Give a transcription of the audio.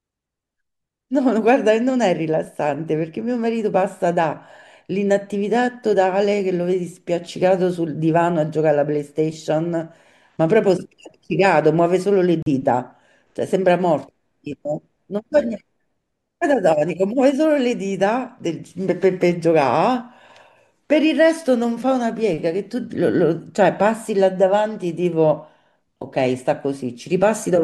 No, no, guarda, e non è rilassante perché mio marito passa dall'inattività totale che lo vedi spiaccicato sul divano a giocare alla PlayStation, ma proprio spiaccicato, muove solo le dita, cioè sembra morto. tipo. Non fa niente. Catatonico, muove solo le dita del- per, per- per giocare, per il resto non fa una piega, che tu lo- lo- cioè, passi là davanti tipo, ok, sta così, ci ripassi dopo